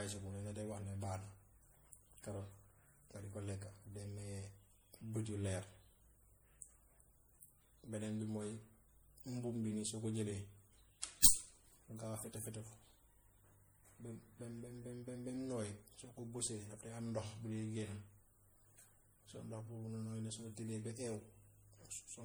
advisible dañ la dee wax ne baax na, karoot nga di ko lekka day maye bët yu leer. Beneen bi mooy mbuum bi nii soo ko jëlee nga fete fete ko ba mu ba mu ba mu nooy soo ko bësee daf dee am ndox bu dee génn, so ndox boobu noonu soo tëddee ba eewu su